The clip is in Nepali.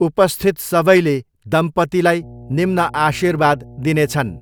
उपस्थित सबैले दम्पतीलाई निम्न आशीर्वाद दिनेछन्।